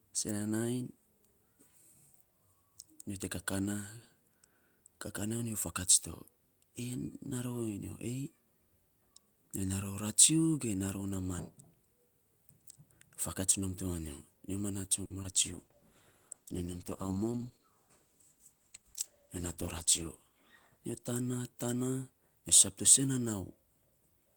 Se nanainy nyo te kakaa na, kakaa na nyo fakats to, ee, naa ronyo ei? Nyo naa rou ratsiu ge naa rou naaman fakats nom to manyo, nyo ma naa tsom ratsiu, nyo nom to aumoum nyo naa to ratsiu. Nyo taan naa taan naa, nyo sab to sen na nau.